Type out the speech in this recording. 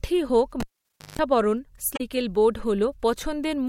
হোক ব্যহ্যাবরণ, particle board হল, পছন্দের